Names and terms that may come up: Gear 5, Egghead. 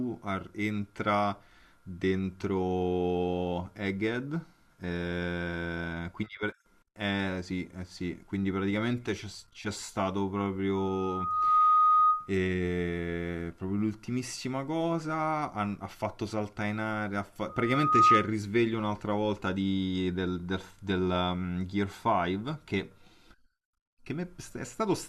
ar- entra dentro Egghead, eh, quindi, per- eh, sì, eh, sì, quindi praticamente c'è c'è stato proprio, eh, proprio l'ultimissima cosa, han- ha, fatto saltare in aria, ha fa- praticamente c'è il risveglio un'altra volta di- del, del, del, um, Gear 5 che... Che me- è stato